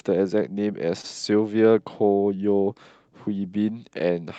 the exact name as Sylvia Kho Yeo Hwee Bin and